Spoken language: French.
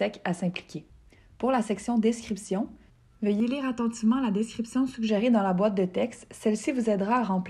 à s'impliquer. Pour la section description, veuillez lire attentivement la description suggérée dans la boîte de texte. Celle-ci vous aidera à remplir